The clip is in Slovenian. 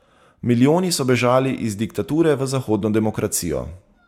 Milijoni so bežali iz diktature v zahodno demokracijo.